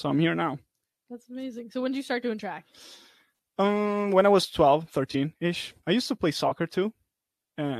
So I'm here now. That's amazing. So when did you start doing track? Um, when I was 12, 13 ish. I used to play soccer too, and